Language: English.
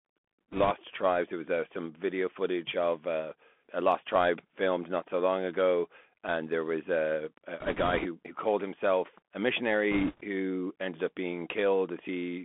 lost tribes. There was uh, some video footage of uh, a lost tribe filmed not so long ago and there was a, a guy who, who called himself a missionary who ended up being killed as he